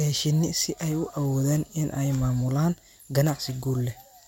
ee shinni si ay u awoodaan in ay maamulaan ganacsi guul leh.